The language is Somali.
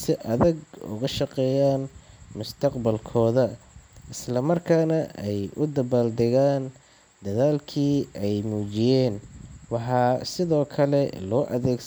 si adag uga shaqeeyaan mustaqbalkooda, isla markaana ay u dabaal degaan dadaalkii ay muujiyeen. Waxaa sidoo kale loo